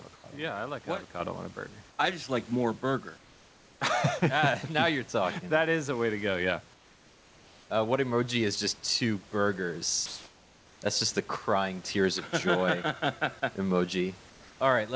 avocado. Yeah, I like what? avocado on a burger. I just like more burger. Ah, now you're talking. that is a way to go. Yeah. Uh, what emoji is just two burgers? That's just the crying tears of joy emoji. All right,